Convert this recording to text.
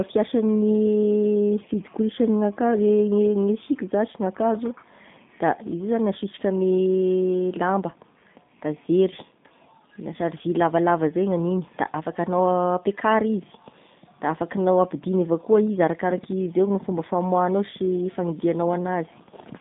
fiasagne fidikorisan’ny akanzo gne gne siky zashy, gn'akanzo izy io zagny dia asitrika ame lamba da zery da sary vy lavalava zay gnaniny, de afakinao apiakary izy, da afakinao apidigny avy akoa izy, arakarak'izy eo gne fomba famoahagnao sy fagnidiagnao anazy.